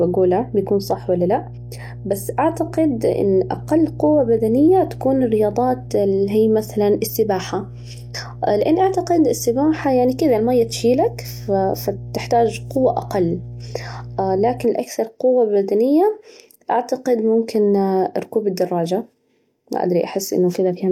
بجوله بيكون صح ولا لا، بس أعتقد إن أقل قوة بدنية تكون الرياضات اللي هي مثلاً السباحة، لأن أعتقد السباحة يعني كده المية تشيلك، ف فتحتاج قوة أقل، لكن الأكثر قوة بدنية، اعتقد ممكن ركوب الدراجة، ما أدري، أحس إنه كذا فيها